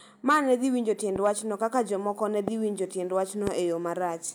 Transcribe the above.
ma ne winjo tiend wachno kaka jomoko ne dhi winjo tiend wachno e yo marach.